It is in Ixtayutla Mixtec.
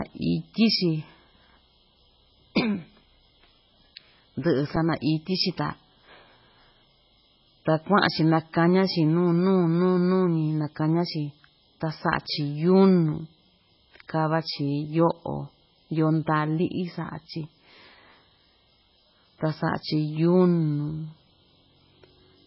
sanaityi‑chi ndɨ'ɨ sanaityi‑chi ta ta kua'an‑chi nakaña‑chi nu nuu nu nuu‑ñi nakaña‑chi ta sa'a‑chi yunu kava‑chi yo'o yo'o nda'a li'i sa'a‑chi ta sa'a‑chi yunu